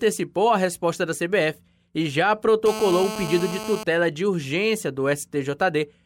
antecipou à resposta da CBF e já protocolou um pedido de tutela de urgência do STJD